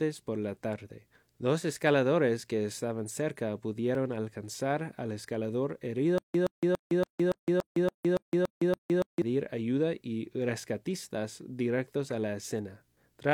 por la tarde Dos escaladores que estaban cerca pudieron alcanzar al escalador herido pedir ayuda y rescatistas directos a la escena. Tras